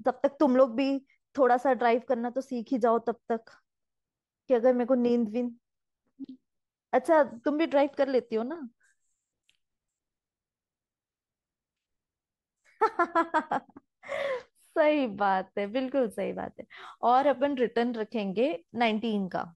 तब तक तुम लोग भी थोड़ा सा ड्राइव करना तो सीख ही जाओ तब तक कि अगर मेरे को नींद वींद अच्छा तुम भी ड्राइव कर लेती हो ना सही बात है बिल्कुल सही बात है और अपन रिटर्न रखेंगे नाइनटीन का